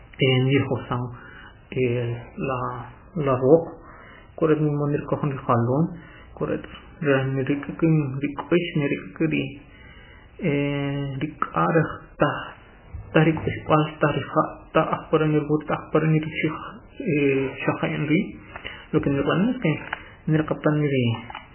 nirijohsaam eh la la rooq kore'eet wulmood nirikojom rijaloom kore'eet reh nirik'a k'ih rik'ux nirik'a ri eh rik'aa reh tah tah rik'uxb'aal tah rihaa' tah ahpare' ririwura tah ahpare' richaj eh richa'jeem riib' lo ke rib'an es ke niriqapam niri